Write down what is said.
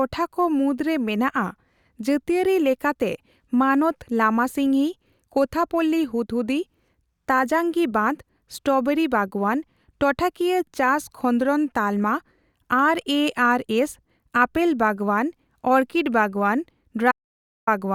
ᱴᱚᱴᱷᱟ ᱠᱚ ᱢᱩᱫᱨᱮ ᱢᱮᱱᱟᱜᱼᱟ ᱡᱟᱹᱛᱤᱭᱟᱹᱨᱤ ᱞᱮᱠᱟᱛᱮ ᱢᱟᱱᱚᱛ ᱞᱟᱢᱟᱥᱤᱝᱜᱤ, ᱠᱳᱛᱷᱟᱯᱚᱞᱞᱤ ᱦᱚᱫᱦᱩᱫᱤ, ᱛᱟᱡᱟᱝᱜᱤ ᱵᱟᱸᱫᱷ, ᱥᱴᱚᱨᱚᱵᱮᱨᱤ ᱵᱟᱜᱣᱟᱱ, ᱴᱚᱴᱷᱟᱠᱤᱭᱟᱹ ᱪᱟᱥ ᱠᱷᱚᱸᱫᱽᱨᱚᱫ ᱛᱟᱞᱢᱟ (R A R S), apple ᱵᱟᱜᱟᱶᱟᱱ, ᱚᱨᱠᱤᱰ ᱵᱟᱜᱟᱣᱟᱱ, ᱰᱨᱟᱜᱚᱱ ᱵᱟᱜᱣᱟᱱ